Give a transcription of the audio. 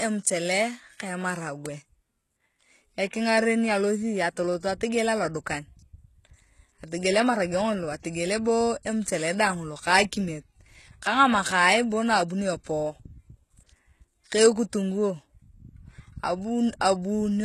emchele ke emoroge ekingaren alothi atolot atogiel mono alodukan atagiel emaragwe ngolo atogiel bo emchele dae ngolo ka akimiet ka ngamakaa boo na abuni boo epoo ka ekitunguo abunio